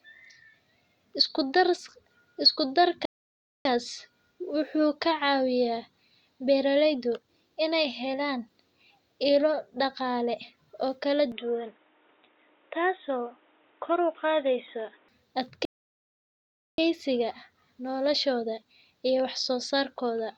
isku darkaas wuxuu ka caawiyaa beeralayda inay helaan ilo dhaqaale oo kala duwan, taasoo kor u qaadaysa adkeysiga noloshooda iyo wax soo saarkooda.